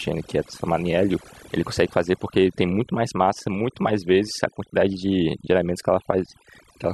que é transformado em hélio, ele consegue fazer porque ele tem muito mais massa, muito mais vezes a quantidade de, de elementos que ela faz, que ela